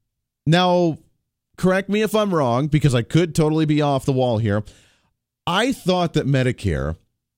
Now, correct me if I'm wrong because I could totally be off the wall here. I thought that Medicare